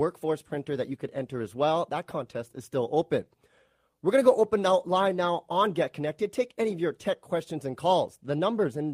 workforce printer that you could enter as well. That contest is still open. We're going to go open now, line now on Get Connected. Take any of your tech questions and calls. The numbers in